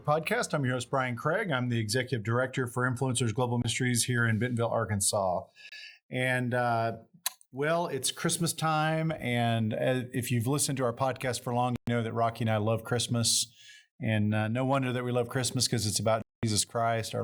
podcast. I'm your host, Brian Craig. I'm the executive director for Influencers Global Ministries here in Bentonville, Arkansas. And, uh, well, it's Christmas time. And uh, if you've listened to our podcast for long, you know that Rocky and I love Christmas. And uh, no wonder that we love Christmas because it's about Jesus Christ, our